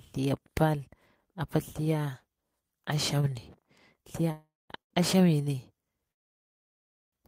thliya pal apa thliya asham ni, thliya asham yoni